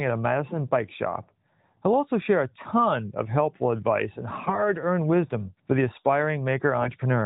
at a Madison bike shop. He'll also share a ton of helpful advice and hard earned wisdom for the aspiring maker entrepreneur.